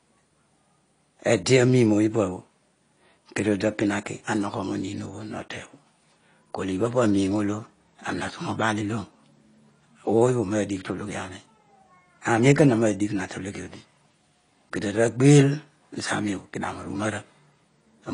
edie ibobho ikdio zdi taki anogi roohiobhe ba e kol ibhaparoina ebho aarol ha turao ba lloro ooy obho hadigh tologh arol, anmi ekoha digh tohog edi kedio odi agbeel zan obho karokuru roara